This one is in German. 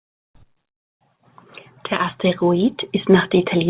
Der Asteroid ist nach der